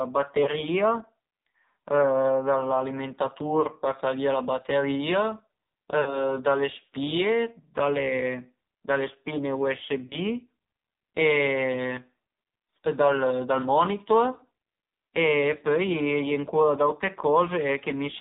bateria, l'alimentatur për cariè la bateria, da le spìe e da le spine USB e dal monitor e pöi a ie ancura d'aute coze che mi